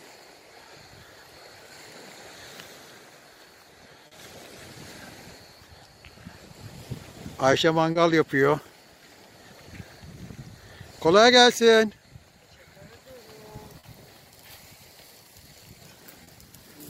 Ayşe mangal yapıyor. Kolay gelsin.